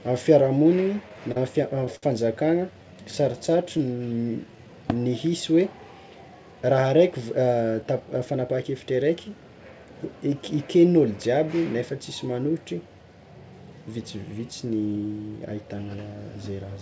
amin'ny fiarahamoniny na amy fanjakana sarotsarotry ny hisy hoe raha araiky ta- fanapahan-kevitry araiky eken'olo jiaby nefa tsisy manohitry, vitsivitsy ny ahitana an'izay raha